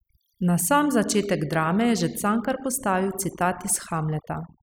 Na sam začetek drame je že Cankar postavil citat iz Hamleta.